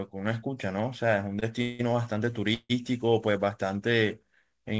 que uno escucha, ¿no? O sea, es un destino bastante turístico, pues, bastante en